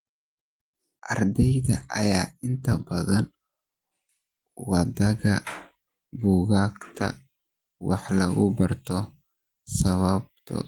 Ardeyda ayaa inta badan wadaaga buugaagta wax laga barto sababtoo